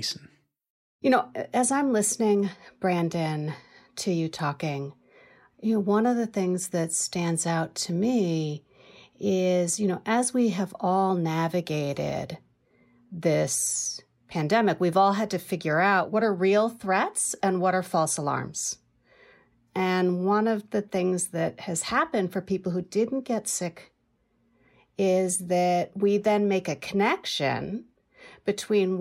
Kaysen. You know, as I'm listening, Brandon, to you talking, you know, one of the things that stands out to me is, you know, as we have all navigated this pandemic, we've all had to figure out what are real threats and what are false alarms. And one of the things that has happened for people who didn't get sick is that we then make a connection between